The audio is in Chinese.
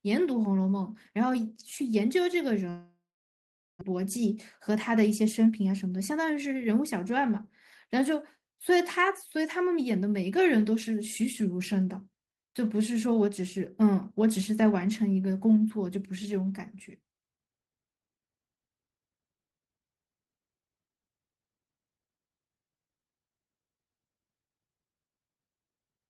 研读《红楼梦》，然后去研究这个人逻辑和他的一些生平啊什么的，相当于是人物小传嘛。然后就，所以他，所以他们演的每一个人都是栩栩如生的，就不是说我只是，嗯，我只是在完成一个工作，就不是这种感觉。